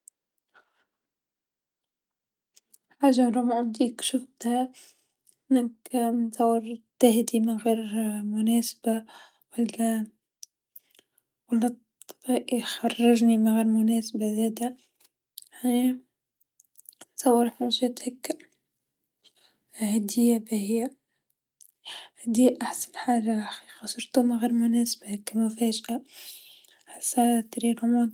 حاجه رومونتيك شفتها أنك نتصور تهدي من غير مناسبه و لا، و لا يخرجني من غير مناسبه زادا، يعني نتصور حاجه يعطيك هديه باهيا هذي أحسن حاجه حقيقه خاصة من غير مناسبه هاكا مفاجئه نحسها برشا